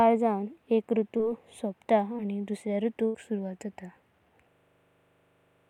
उदारागतिचो भवंमन करताता।